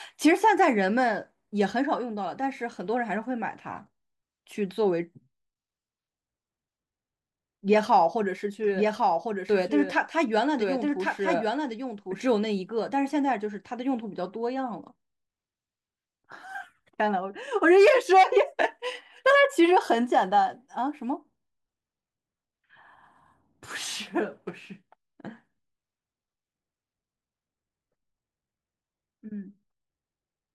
其实现在人们也很少用到了，但是很多人还是会买它去作为也好，或者是去对，但是它它原来的用途是只有那一个，但是现在就是它的用途比较多样了。天呐，我我这越说越，但它其实很简单啊，什么？不是不是，嗯。